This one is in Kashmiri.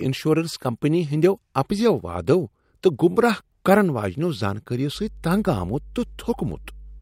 انشورنس کمپنی ہٕندیو اَپزیو وعدَو تہٕ گمراہ کرن واجنیٚو زانکٲرِیو سۭتۍ تنگ آمُت تہٕ تھوٚکمُت ۔